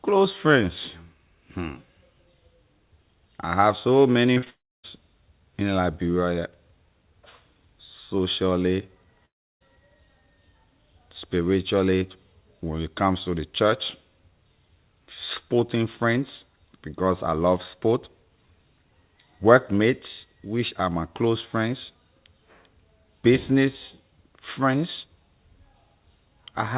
Close friends I have so many friends in liberia here socially, spiritually when a comes to ley church sporting friends because I love sport workmates which are my close friends business friends I have